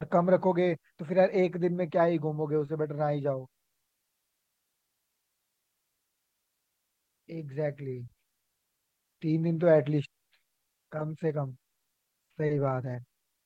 कम रखोगे तो फिर यार एक दिन में क्या ही घूमोगे उससे बेटर ना ही जाओ एग्जैक्टली exactly. तीन दिन तो एटलीस्ट कम से कम सही बात है